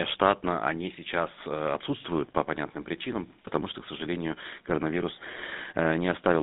штатно, они сейчас отсутствуют по понятным причинам, потому что, к сожалению, коронавирус не оставил